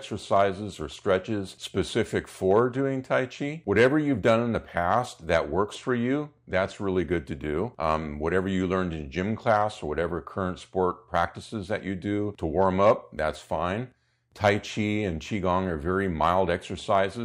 exercises or stretches specific for doing Tai Chi. Whatever you've done in the past that works for you, that's really good to do. Um, whatever you learned in gym class or whatever current sport practices that you do to warm up, that's fine. Tai Chi and Qigong are very mild exercises,